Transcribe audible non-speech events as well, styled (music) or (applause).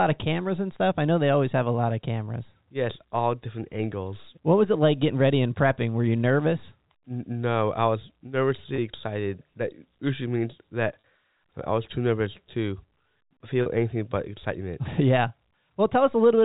lot of cameras and stuff? I know they always have a lot of cameras. Yes, all different angles. What was it like getting ready and prepping? Were you nervous? N- no, I was nervously excited. That usually means that I was too nervous to feel anything but excitement. (laughs) yeah. Well, tell us a little bit